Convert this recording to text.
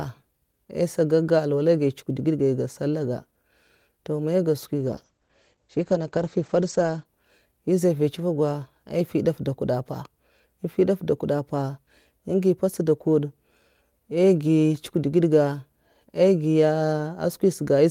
aisa gaga alwala ga ai tsukdègèd ga èh ga salalah ga ntoh mai ga skwi ga man nkarfè fad sa èh zha mvuch. nvagwa èh mfyi ndaf dokwudè pa, èhn mfyi ndaf dokwuda npa ngi mpèts dokwudè' è gi ntsukdègèd ga èh gi skwisa ga ai